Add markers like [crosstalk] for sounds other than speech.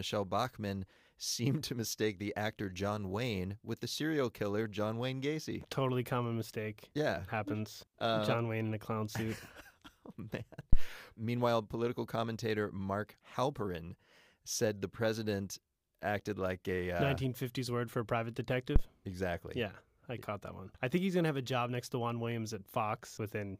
Michele Bachmann seemed to mistake the actor John Wayne with the serial killer John Wayne Gacy. Totally common mistake. Yeah. Happens. Uh, John Wayne in a clown suit. [laughs] oh, man. Meanwhile, political commentator Mark Halperin said the president acted like a uh, 1950s word for a private detective. Exactly. Yeah. I caught that one. I think he's going to have a job next to Juan Williams at Fox within